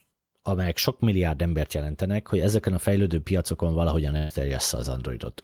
amelyek sok milliárd embert jelentenek, hogy ezeken a fejlődő piacokon valahogyan elterjessze az Androidot.